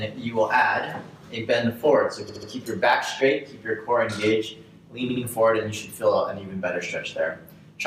you will add a bend forward. So keep your back straight, keep your core engaged, lean forward and you should feel an even better stretch there.